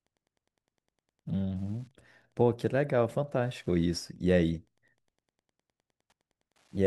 Uhum. Pô, que legal, fantástico isso. E aí? E